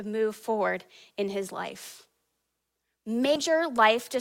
move forward in his life. Major life